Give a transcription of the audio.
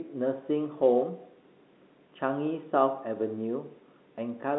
Nursing Home Changi South Avenue and